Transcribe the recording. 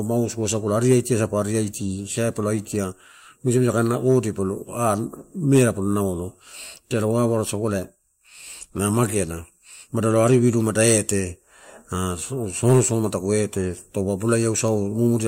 mausu asa, ariatisa pa ariati se palo atia, misa misakain ode palo ah meraa palo naulo. Ela wawareosagu na mageala, mada lo ari vilu mada ete, ah sori soma tagu ete taupe bolaiasu mamudia